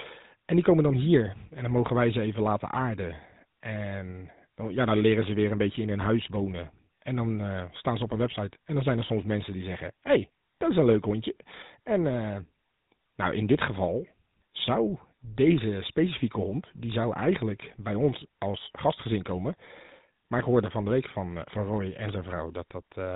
En die komen dan hier en dan mogen wij ze even laten aarden. En dan, ja, dan leren ze weer een beetje in hun huis wonen. En dan eh, staan ze op een website en dan zijn er soms mensen die zeggen... hey, dat is een leuk hondje. En nou, in dit geval zou deze specifieke hond, die zou eigenlijk bij ons als gastgezin komen. Maar ik hoorde van de week van, eh, van Roy en zijn vrouw dat dat eh,